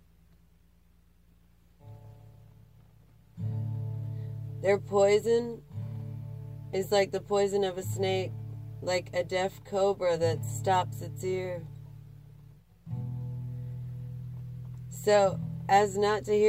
Their poison is like the poison of a snake, like a deaf cobra that stops its ear. So, as not to hear